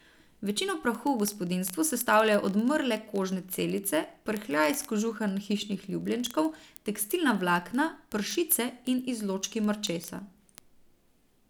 Večino prahu v gospodinjstvu sestavljajo odmrle kožne celice, prhljaj s kožuha hišnih ljubljenčkov, tekstilna vlakna, pršice in izločki mrčesa.